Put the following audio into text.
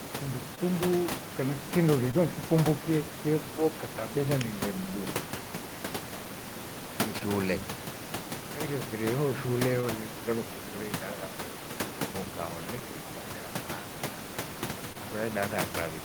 Кumbukumbu kana kindo gigo nkikumbukie chevoka kabitha nighe mdu, ní shule. Aghire mfiri hau shule, ole- nekikushore darasa yakwe yevoka wo nilekei darasa ya kawi kana, kando ei idarasa ya kawi